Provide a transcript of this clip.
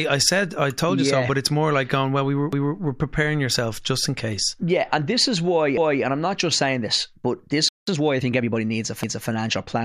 I said I told you yeah. so, but it's more like going well. We were, were preparing yourself just in case. Yeah, and this is why, and I'm not just saying this, but this is why I think everybody needs a financial planner